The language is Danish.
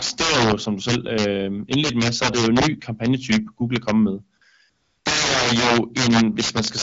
det er jo, som du selv øh, indledte med, så er det jo en ny kampagnetype, Google er kommet med. Det er jo en, hvis man skal